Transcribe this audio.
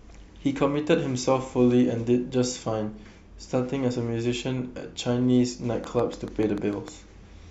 he committed himself fully and did just fine starting as A musician at Chinese nightclubs to pay the bills